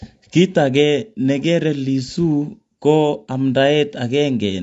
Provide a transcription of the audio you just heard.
Kiit age ne kere Lissu ko amdaet agenge